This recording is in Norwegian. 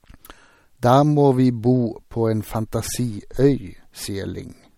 Da må vi bo på en fantasi- øy , sier Ling.